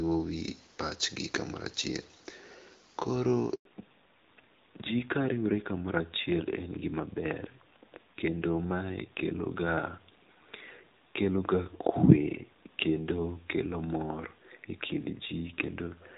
riwo pach gi ka moro achiel. Koro ji ka riwore ka moro achiel en gi ma ber kendo mae kelo ga kwe kendo kelo mor e e kind ji kendo